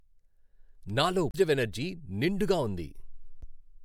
నాలో positive energy నిండుగా ఉంది.